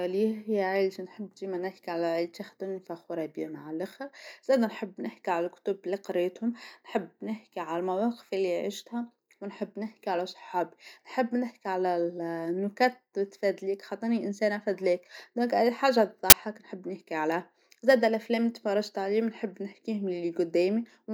ليه ياعايشة نحب ديما نحكي على شختم فخورة بيهم عالآخر زائد نحب نحكي على الكتب لي قرايتهم نحب نحكي على المواقف لي عشتها ونحب نحكي على صحابي نحب نحكي على النكت تفات ليك خاطرنى إنسانة فدلاك أي حاجة تضحك نحب نحكي عليها زادا الأفلام تفرجت عليهم نحب نحكيهم للي قدامي